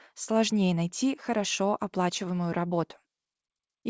сложнее найти хорошо оплачиваемую работу.